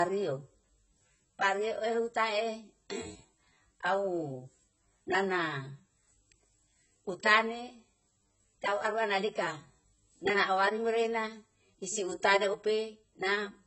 pario, pario ehu ta'e au nana utane tau aru ana deka nana awari morena isi utade upe na